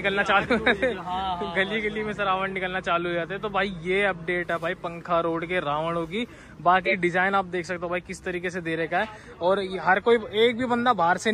निकलना चालू हाँ, हाँ, हाँ गली गली हाँ। में से रावण निकलना चालू हो जाते हैं तो भाई ये अपडेट है भाई पंखा रोड के रावणों की बाकी डिजाइन आप देख सकते हो भाई किस तरीके से दे रखा है और हर कोई एक भी बंदा बाहर से